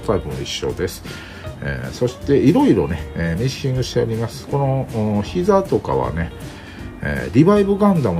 トタイプも一緒ですえー、そしていろいろね、えー、ミッシングしてありますこの膝とかはね、えー、リバイブガンダム